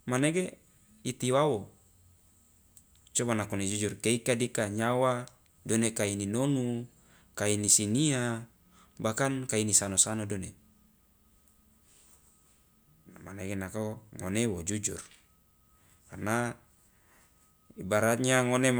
manege i tiwao, coba nako ni jujur ika- ika dika nyawa doneka i nonu, kai ni sinyia, kai ni sano sano done manege nako ngone wo jujur karena ibaratnya ngone